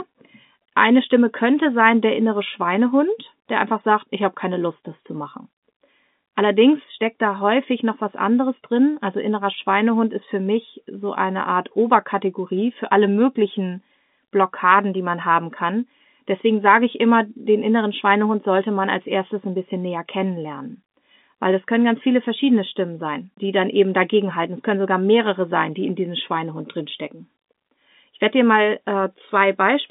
Eine Stimme könnte sein der innere Schweinehund, der einfach sagt, ich habe keine Lust, das zu machen. Allerdings steckt da häufig noch was anderes drin. Also innerer Schweinehund ist für mich so eine Art Oberkategorie für alle möglichen Blockaden, die man haben kann. Deswegen sage ich immer, den inneren Schweinehund sollte man als erstes ein bisschen näher kennenlernen. Weil es können ganz viele verschiedene Stimmen sein, die dann eben dagegenhalten. Es können sogar mehrere sein, die in diesem Schweinehund drinstecken. Ich werde dir mal äh, zwei Beispiele